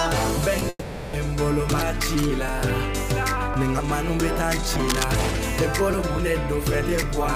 Benkeng bembolo macila Nenga manu betan chila Te bolo mune do fede